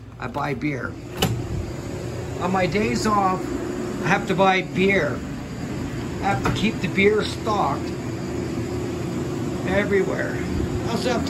I buy beer. On my days off, I have to buy beer have to keep the beer stocked everywhere. I also have to